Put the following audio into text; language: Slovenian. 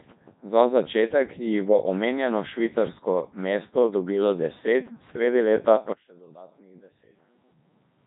Za začetek jih bo omenjeno švicarsko mesto dobilo deset, sredi leta pa še dodatnih deset.